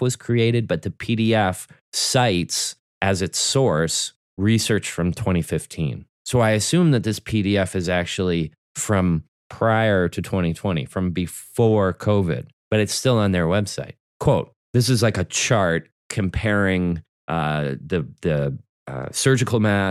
was created, but the PDF cites as its source research from 2015. So I assume that this PDF is actually from prior to 2020, from before COVID, but it's still on their website. Quote this is like a chart comparing uh, the the uh, surgical mask